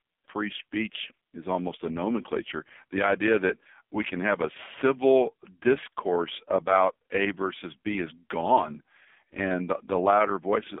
free speech is almost a nomenclature. The idea that we can have a civil discourse about A versus B is gone. And the, louder voices,